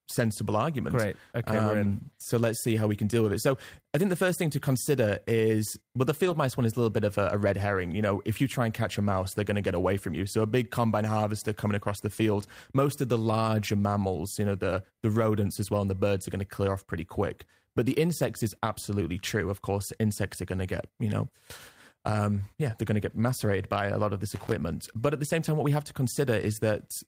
sensible argument. Great. Okay, um, we're in. Um, so let's see how we can deal with it. So I think the first thing to consider is well, the field mice one is a little bit of a, a red herring. You know, if you try and catch a mouse, they're going to get away from you. So a big combine harvester coming across the field, most of the larger mammals, you know, the the rodents as well and the birds are going to clear off pretty quick. But the insects is absolutely true. Of course, insects are going to get you know. Um, yeah, they're going to get macerated by a lot of this equipment. But at the same time, what we have to consider is that